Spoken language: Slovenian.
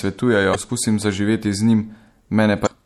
svetujejo, poskusim zaživeti z njim, mene